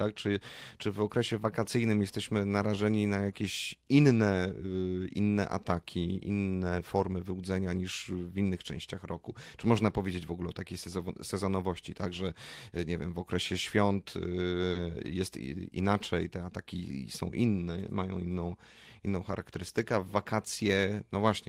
tak? Czy, czy w okresie wakacyjnym jesteśmy narażeni na jakieś inne, y, inne ataki, inne formy wyłudzenia niż w innych częściach roku? Czy można powiedzieć w ogóle o takiej sezonowości, tak? także że nie wiem, w okresie świąt e, jest inaczej, te ataki są inne, mają inną, inną charakterystykę, w wakacje, no właśnie,